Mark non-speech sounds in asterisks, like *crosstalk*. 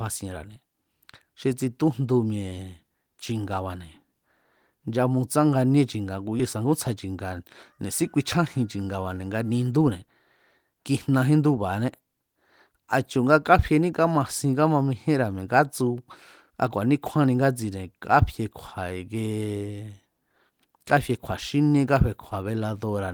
fasienra̱ne̱, xi tsitújndu mi̱e̱ chi̱nga̱ba̱ne̱, nchamutsánganíé chi̱nga̱, ngu xi sa̱ngúntsja chi̱nga̱ ni̱sí kuichjájin *noise* chi̱nga̱ba̱ne̱ nga nindúne̱ kijnajín ndúba̱ané a̱chu̱ nga káfiení kámasin kámamijíénra̱ mi̱e̱ nga katsu a ku̱a̱níkjúánni ngátsjine̱ káfie kju̱a̱ iki káfiekju̱a̱ xíníe káfie kju̱a̱ beladora̱ne̱